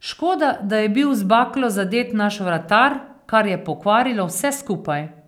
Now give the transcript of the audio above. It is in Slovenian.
Škoda, da je bil z baklo zadet naš vratar, kar je pokvarilo vse skupaj.